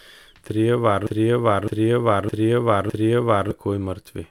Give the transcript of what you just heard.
Trije varnostniki takoj mrtvi.